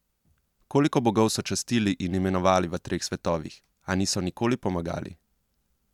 Koliko bogov so častili in imenovali v treh svetovih, a niso nikoli pomagali?